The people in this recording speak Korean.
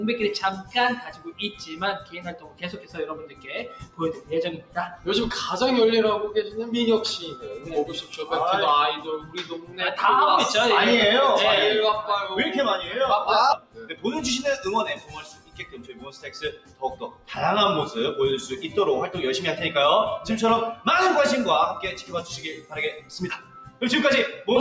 공백기를 잠깐 가지고 있지만 개인 활동을 계속해서 여러분들께 보여드릴 예정입니다 요즘 가장 열일하고 계시는 민혁 씨 먹으십시오. 네. 백투더 아이돌 우리 동네 아, 다 하고 있죠. 아니에요. 제왜 네. 이렇게 많이 해요? 바 아. 네. 네 보는 주시는 응원에 부응할 수 있게끔 저희 몬스타엑스 더욱더 다양한 모습 보여줄 수 있도록 활동 열심히 할 테니까요. 지금처럼 많은 관심과 함께 지켜봐 주시길 바라겠습니다. 그럼 지금까지